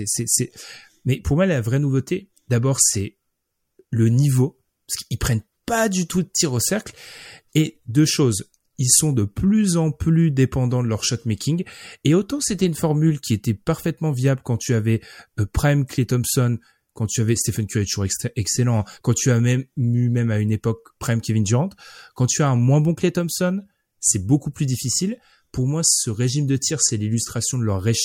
mais pour moi, la vraie nouveauté, d'abord, c'est le niveau. Parce qu'ils prennent pas du tout de tir au cercle. Et deux choses. Ils sont de plus en plus dépendants de leur shot making. Et autant c'était une formule qui était parfaitement viable quand tu avais euh, Prime, Clay Thompson, quand tu avais Stephen Curry toujours excellent, hein. quand tu as même eu même à une époque prime Kevin Durant, quand tu as un moins bon Clay Thompson, c'est beaucoup plus difficile. Pour moi, ce régime de tir, c'est l'illustration de leur